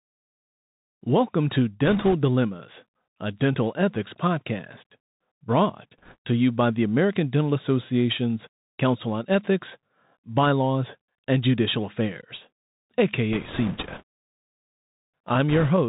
Welcome to Dental Dilemmas, a dental ethics podcast brought to you by the American Dental Association's Council on Ethics, Bylaws, and Judicial Affairs, aka CEBJA. I'm your host,